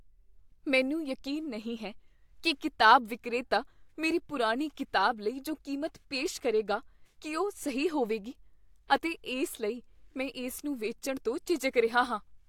ਮੈਨੂੰ ਯਕੀਨ ਨਹੀਂ ਹੈ ਕੀ ਕਿਤਾਬ ਵਿਕਰੇਤਾ ਮੇਰੀ ਪੁਰਾਣੀ ਕਿਤਾਬ ਲਈ ਜੋ ਕੀਮਤ ਪੇਸ਼ ਕਰੇਗਾ, ਕੀ ਉਹ ਸਹੀ ਹੋਵੇਗੀ, ਅਤੇ ਇਸ ਲਈ ਮੈਂ ਇਸ ਨੂੰ ਵੇਚਣ ਤੋਂ ਝਿਜਕ ਰਿਹਾ ਹਾਂ।